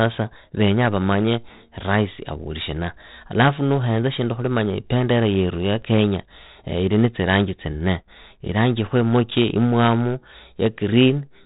sasa venyaa vamanye rais avoli shina. Alafu nuhenza shindu khuli ipendera yeru ya kenya ili na tsiranji tsinne. Iranji iikhu imuchi, imwamu, ya green